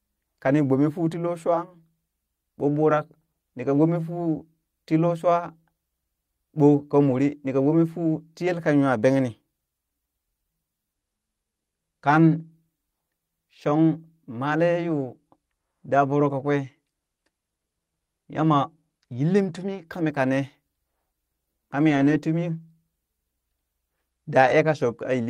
kani gbomefuu ti looshawn ɓoo ɓurak, ni ka gbome fuu ti loohshuwa ɓooh kamuri ni ka gbome fuu ti yelkean nywabengni, kan shon malee yoo daa voro ka kwee yamba yillim tumi ka mi nee kami ka nee tumi daa ee ka shuub ka yili